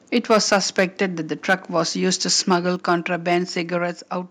it was suspected that the truck was use to smuggle contraband cigarettes out